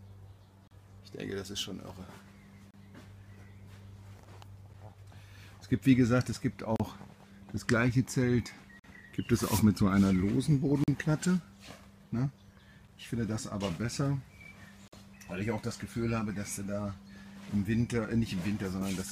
Ich denke, das ist schon irre. Es gibt, wie gesagt, es gibt auch das gleiche Zelt, gibt es auch mit so einer losen Bodenplatte. Ne? Ich finde das aber besser, weil ich auch das Gefühl habe, dass du da im Winter, äh nicht im Winter, sondern dass